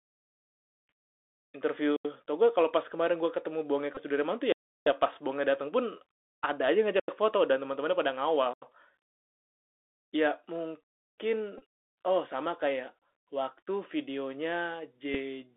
interview tau gue kalau pas kemarin gue ketemu Bonge ke Sudirman tuh ya pas Bonge datang pun ada aja ngajak foto dan teman-temannya pada ngawal ya mungkin oh sama kayak Waktu videonya JJ